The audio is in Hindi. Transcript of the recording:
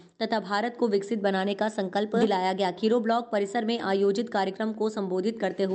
तथा भारत को विकसित बनाने का संकल्प दिलाया गया खीरो ब्लॉक परिसर में आयोजित कार्यक्रम को संबोधित करते